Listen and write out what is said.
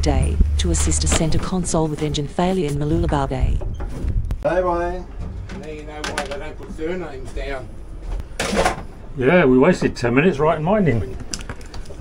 day to assist a centre console with engine failure in Mooloolaba Bay. Hey, Wayne. Now you know why they don't put surnames down. Yeah, we wasted 10 minutes writing my name.